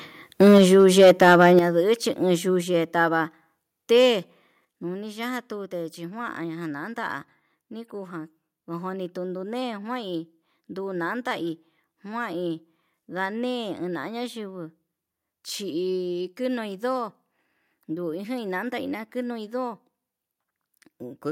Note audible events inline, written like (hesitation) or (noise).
enyuye tavaña nduchi iin yuu yee tava te'é, une ya'a tute nguaña nada nikuján odono ntunuñe muai ndunanda hí muoi ndanii ndana yunguu, chi kunoi ndo'o n (hesitation) ndai nakunoi nindo